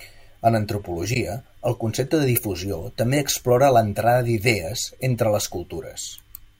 En antropologia, el concepte de difusió també explora l'entrada d'idees entre les cultures.